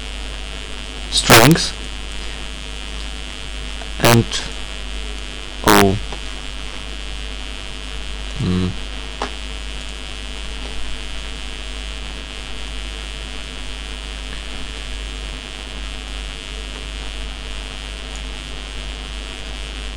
strings and oh mm.